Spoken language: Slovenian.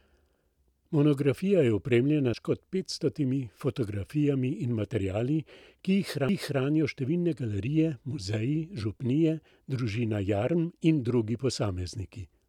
Monografija je opremljena kot petstotimi fotografijami in materiali, ki jih hranijo številne galerije, muzeji, župnije, družina Jarm in drugi posamezniki.